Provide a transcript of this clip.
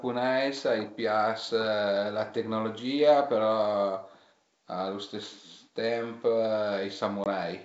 giapuneis a i pias la tecnologia, però a lu stes temp a i samurai